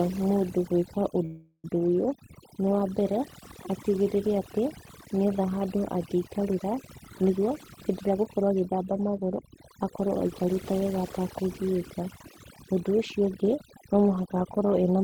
mũndũ gwĩka ũndũ ũyũ, nĩ wa mbere atigĩrĩre atĩ nĩetha handũ angĩikarĩra nĩguo hĩndĩrĩa egũkorwo agĩthamba magũrũ, akorwo aikarĩte wega atekũgiĩka, ũndũ ũcio ũngĩ no mũhaka akorwo ena